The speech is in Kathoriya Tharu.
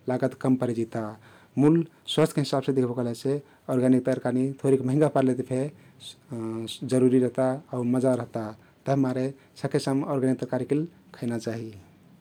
लागत कम परेजिता । मुल स्वास्थयके हिसाबति दिख्बो कहलेसे आर्ग्यानिक तरकारी थोरी महँगा परलेति फे जरुरी रहता आउ मजा रहता । तभिमारे सकेसम आर्ग्यानिक तरकारी केल खैना चाहिं ।